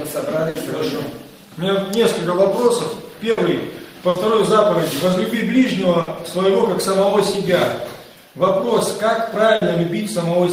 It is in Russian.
собрались. Хорошо. У меня несколько вопросов. Первый. По второй заповеди. Возлюби ближнего своего, как самого себя. Вопрос, как правильно любить самого